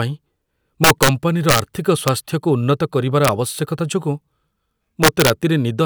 ପାଇଁ ମୋ କମ୍ପାନୀର ଆର୍ଥିକ ସ୍ୱାସ୍ଥ୍ୟକୁ ଉନ୍ନତ କରିବାର ଆବଶ୍ୟକତା ଯୋଗୁଁ ମୋତେ ରାତିରେ ନିଦ